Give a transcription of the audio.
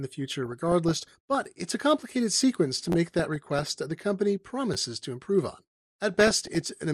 the future, regardless, but it's a complicated sequence to make that request that the company promises to improve on. At best, it's an